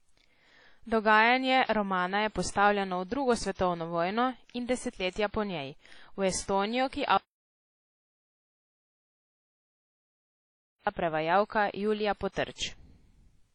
Dogajanje romana je postavljeno v drugo svetovno vojno in desetletja po njej v Estonijo, ki prevajalka Julija Potrč.